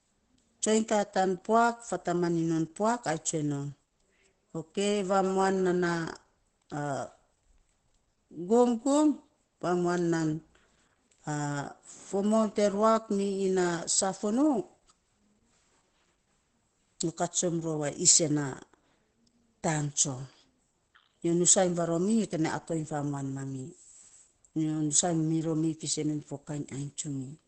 tsiny ka ta puak fataman iny non a puak, ai tsue non, okei amuan nana gumgum, vamuan nan fo moun te ruak, mi ina safunuu, nyo kat tsom rpu a isen na taan tsom, nyo nusainy varomi nyo te nainy atoiny famuan mami. Nyo nusainy mi romi fisen men fo kainy ainy tsumi.